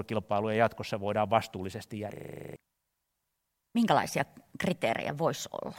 suurkilpailuja jatkossa voidaan vastuullisesti järjestää. Minkälaisia kriteerejä voisi olla?